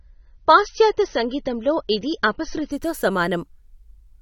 పాశ్చాత్య సంగీతంలో, ఇది అపశృతితో సమానం.